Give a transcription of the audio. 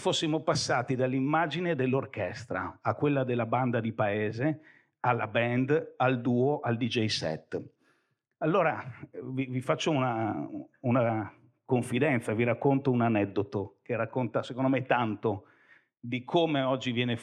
fossimo passati dall'immagine dell'orchestra a quella della banda di paese, alla band, al duo, al DJ set. Allora vi, vi faccio una, una confidenza, vi racconto un aneddoto che racconta secondo me tanto di come oggi viene